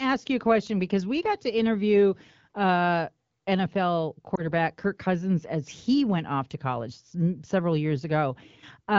ask you a question because we got to interview. Uh, NFL quarterback Kirk Cousins as he went off to college several years ago.